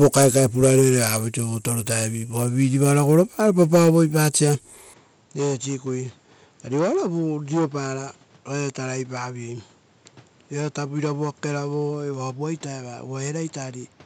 vo kaekae pura revere va voiso vo torotae vii voa viriva ora goro paro papa ovoi pasa era sikui. Ari oaravu riropara oaraia tarai pavei. Era tapo era keravo oavua ita eva uva eraita ari,